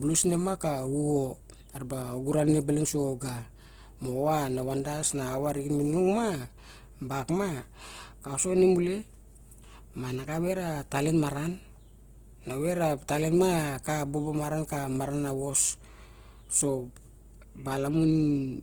bulus ine ma xa xuxo a raba xuran ine uso a vaga, moxowa na vandas na avar arigen ma i mumal bak ma xa osoxo ine mule maxa vera talen maran, na vera talen ma naxa bobo maran xa mara na vos uso, malamun